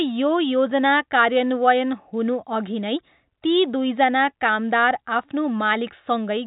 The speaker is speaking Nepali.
यो योजना कार्यान्वयन हुनुअघि नै ती दुईजना कामदार आफ्नो मालिकसँगै